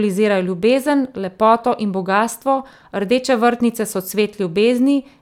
simbolizirajo ljubezen, lepoto in bogastvo, rdeče vrtnice so cvet ljubezni,